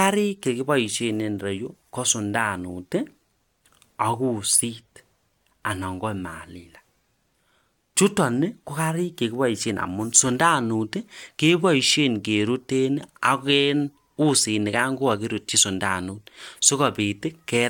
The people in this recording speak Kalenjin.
karik chekiboishen en ro yu ko sundanut ak usit ak manila chuton KO karik chekiboishen amu sundanut keboishe keruten ak usin nigan kokakirutyi sundanut sikobit